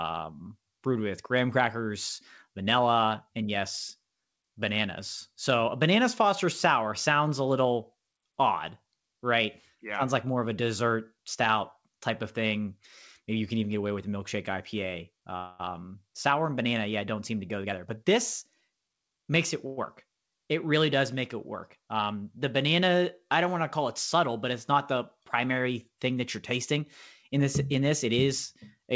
um, brewed with graham crackers, vanilla, and yes, bananas. So a bananas Foster sour sounds a little odd, right? Yeah. Sounds like more of a dessert stout type of thing. Maybe you can even get away with a milkshake IPA. Um, sour and banana, yeah, don't seem to go together, but this makes it work it really does make it work. Um, the banana, I don't want to call it subtle, but it's not the primary thing that you're tasting in this. In this, it is